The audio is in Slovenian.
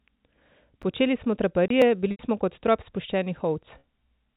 Počeli smo traparije, bili smo kot trop spuščenih ovc.